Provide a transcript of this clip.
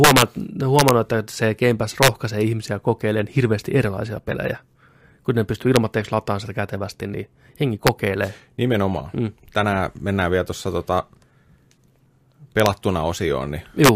huoma, ne huomannut, että se Game Pass rohkaisee ihmisiä kokeilemaan hirveästi erilaisia pelejä. Kun ne pystyy ilmatteeksi lataamaan sitä kätevästi, niin hengi kokeilee. Nimenomaan. Mm. Tänään mennään vielä tuossa tota, pelattuna osioon, niin joo